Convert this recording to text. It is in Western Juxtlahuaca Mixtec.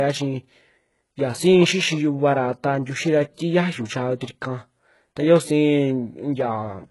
chii ya si'i xixi yuvakara, ta ntiuxi ti xiaayu chaa kuturika ta yoo si'i unyaa